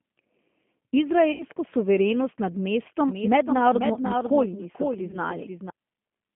Izraelsko suverenost nad mestom mednarodno nikoli niso priznali.